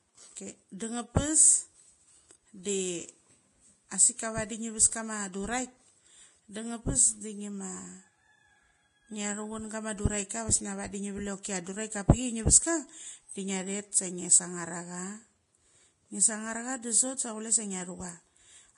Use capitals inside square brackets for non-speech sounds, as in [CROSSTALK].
[UNINTELLIGIBLE] dengngpes daasika vadi ngives kama duraik dengngpes de ngima chia chung kama duraika [UNINTELLIGIBLE] vadi ngevelek chia choki chia duraika vakpik chai nge veska de ngia thet sa nge sangarchia, nge sangarchia de sot sa chule sa ngthuchia.